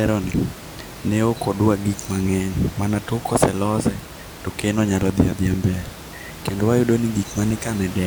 deroni ne ok odwa gik mang'eny mana tok koselose to keno nyalo dhi adhia mbele. Kendo wayudo ni gik mane ikane